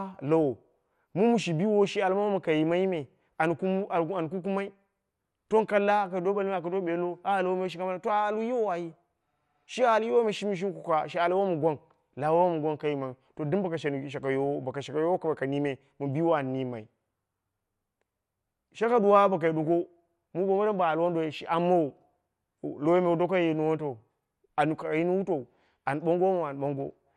lowo mum shi biwo shi al wom kai yimaiyi me on kukumai, tong kalla ado balmai aka do ɓello to a ali yiwo ai shi a ali yiwo shi kuka a ɓale wom gwang la woi wom gwang kai yimau dɨm boko shake yoowo boko shalle yoowo ka niime mɨ biwo an niimmai. Shaka ɗuwa bokai ɗuko mɨɓambɨram ba al wonduwoi shi ammo wo, lowoi doko yini wutau, anya ka yi wutau an lau womu an boongo,